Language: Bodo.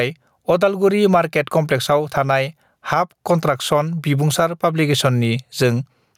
अदालगुरि मार्केट कमप्लेक्सआव थानाय हाफ कनस्ट्राकसन बिबुंसार पाब्लिकेसननि जों